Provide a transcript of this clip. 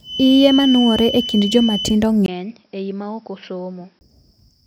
Iye manuore e kind jomatindo ng'eny ei maoko somo.